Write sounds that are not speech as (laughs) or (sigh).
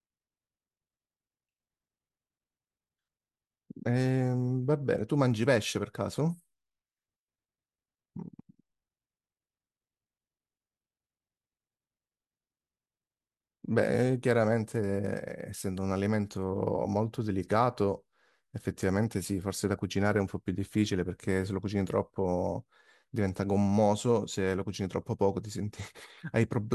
Ehm, va bene, tu mangi pesce per caso? Beh, chiaramente, eh, essendo un alimento molto delicato, effettivamente sì, forse da cucinare è un po' più difficile perché se lo cucini troppo diventa gommoso, se lo cucini troppo poco ti senti, (laughs) hai problemi,